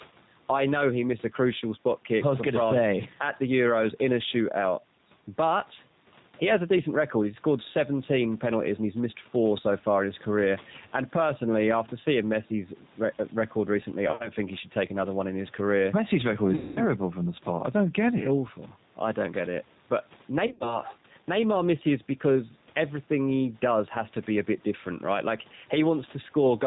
I know he missed a crucial spot kick for France say. at the Euros in a shootout. But he has a decent record. He's scored 17 penalties and he's missed four so far in his career. And personally, after seeing Messi's re- record recently, I don't think he should take another one in his career. Messi's record is terrible from the spot. I don't get it. It's awful. I don't get it. But Neymar, Neymar misses because everything he does has to be a bit different, right? Like he wants to score